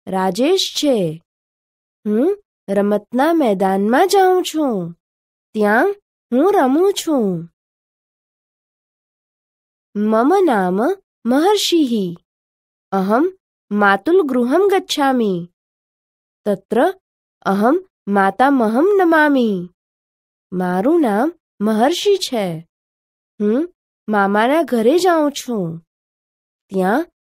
રાજેશ છે હું રમતના મેદાનમાં જાઉં છું ત્યાં હું રમું છું મમ નામ महर्षिः अहं मातुलगृहं गच्छामि तत्र અહમ માતામહમ નમામી મારું નામ મહર્ષિ છે હું મામાના ઘરે જાઉં છું ત્યાં